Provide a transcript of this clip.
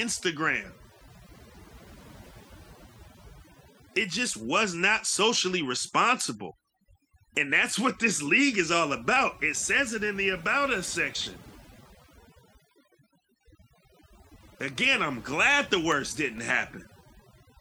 Instagram. It just was not socially responsible. And that's what this league is all about. It says it in the About Us section. Again, I'm glad the worst didn't happen